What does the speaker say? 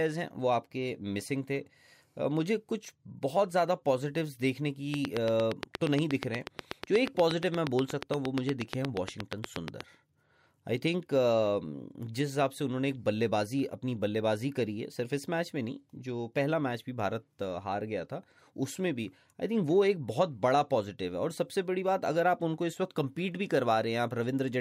हैं वो आपके मिसिंग थे मुझे कुछ बहुत ज़्यादा पॉजिटिव्स देखने की तो नहीं दिख रहे हैं जो एक पॉजिटिव मैं बोल सकता हूँ वो मुझे दिखे हैं वॉशिंगटन सुंदर आई थिंक uh, जिस हिसाब से उन्होंने एक बल्लेबाजी अपनी बल्लेबाजी करी है सिर्फ इस मैच में नहीं जो पहला मैच भी भारत हार गया था उसमें भी आई थिंक वो एक बहुत बड़ा पॉजिटिव है और सबसे बड़ी बात अगर आप उनको इस वक्त कम्पीट भी करवा रहे हैं आप रविंद्र